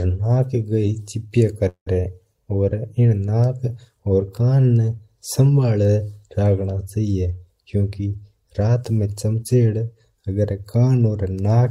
का ही बातको भरया कर है जू इनो ध्यान रखना चईजा। क्यूंकि अगर चमचड़ नाक या कान का